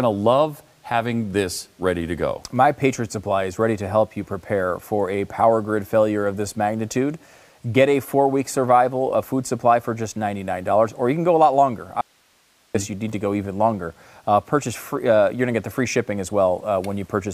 love having this ready to go. My Patriot Supply is ready to help you prepare for a power grid failure of this magnitude. Get a four week survival of food supply for just $99, or you can go a lot longer. this, you need to go even longer. Uh, purchase free, uh, you're going to get the free shipping as well uh, when you purchase